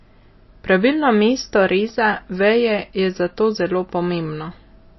Pravilno mesto reza veje je zato zelo pomembno!